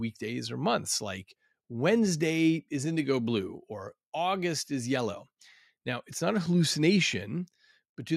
weekdays or months, like Wednesday is indigo blue, or August is yellow. Now, it's not a hallucination, but to